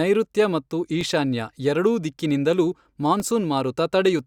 ನೈಋತ್ಯ ಮತ್ತು ಈಶಾನ್ಯ ಎರಡೂ ದಿಕ್ಕಿನಿಂದಲೂ ಮಾನ್ಸೂನ್ ಮಾರುತ ತಡೆಯುತ್ತದೆ.